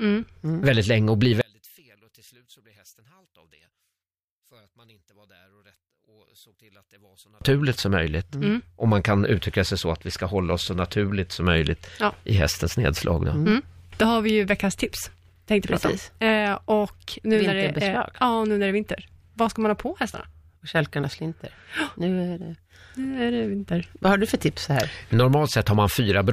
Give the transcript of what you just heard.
mm. mm. väldigt länge och blir väldigt fel och till slut så blir hästen halt av det. För att man inte var där och, rätt, och såg till att det var så naturligt som möjligt. Mm. Och man kan uttrycka sig så att vi ska hålla oss så naturligt som möjligt ja. i hästens nedslag. Då. Mm. då har vi ju veckans tips tänkte Precis. om. Eh, och nu när, det eh, ja, nu när det är vinter vad ska man ha på hästarna? Och kälkarna slinter. Nu är det... Nu är det vinter. Vad har du för tips här? Normalt sett har man fyra